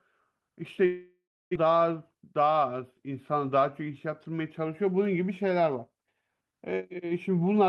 İşte daha az, daha az, insana daha çok iş yaptırmaya çalışıyor. Bunun gibi şeyler var. E, e, şimdi bunlar